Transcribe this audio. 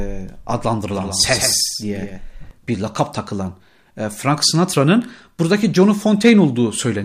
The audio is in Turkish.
adlandırılan ses diye bir lakap takılan e, Frank Sinatra'nın buradaki Johnny Fontaine olduğu